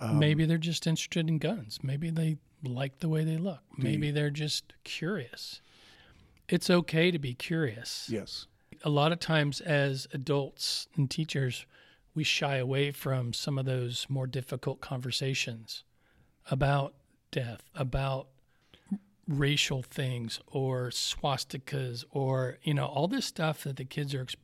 Um, Maybe they're just interested in guns. Maybe they like the way they look. Maybe they're just curious. It's okay to be curious. Yes. A lot of times, as adults and teachers, we shy away from some of those more difficult conversations about death, about racial things or swastikas or, you know, all this stuff that the kids are